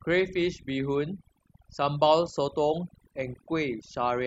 Crayfish Beehoon Sambal Sotong and Kueh Syara